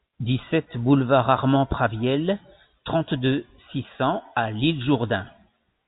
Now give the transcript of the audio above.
dix-sept boulevard Armand Praviel, trente-deux, six cents à L'Isle-Jourdain